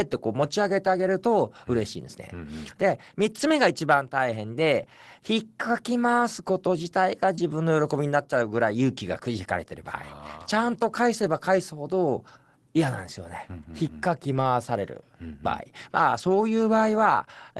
」ってこう持ち上げてあげると嬉しいんですね。うんうん、で3つ目が一番大変で引っかき回すこと自体が自分の喜びになっちゃうぐらい勇気がくじかれてる場合ちゃんと返せば返すほど嫌なんですよね、引っかき回される場合、まあそういう場合は、